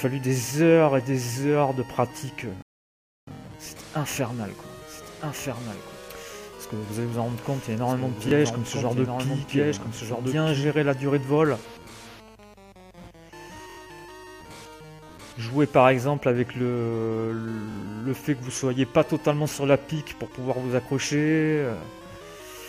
fallu des heures et des heures de pratique. Euh, c'est infernal, quoi. Parce que vous allez vous en rendre compte, il y a énormément de pièges, comme ce genre de pic. Il faut bien gérer la durée de vol. Jouer par exemple avec le, fait que vous soyez pas totalement sur la pique pour pouvoir vous accrocher. Euh,